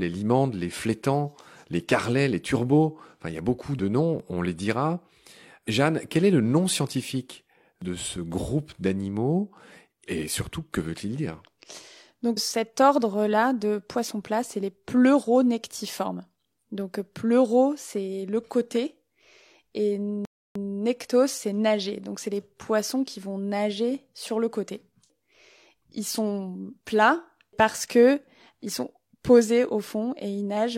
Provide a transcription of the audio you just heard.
les limandes, les flétans, les carlets, les turbos. Enfin, il y a beaucoup de noms, on les dira. Jeanne, quel est le nom scientifique de ce groupe d'animaux et surtout, que veut-il dire Donc cet ordre-là de poissons plats, c'est les pleuronectiformes. Donc pleuro, c'est le côté, et nectos, c'est nager. Donc c'est les poissons qui vont nager sur le côté. Ils sont plats, parce que ils sont posés au fond et ils nagent